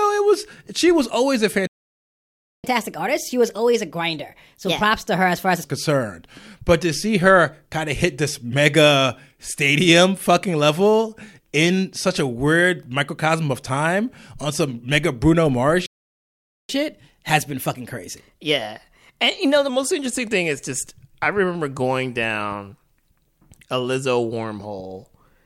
know, it was she was always a fantastic artist. She was always a grinder. So yeah. props to her as far as it's concerned. But to see her kind of hit this mega stadium fucking level in such a weird microcosm of time on some mega Bruno Mars shit has been fucking crazy. Yeah. And you know, the most interesting thing is just I remember going down a Lizzo wormhole,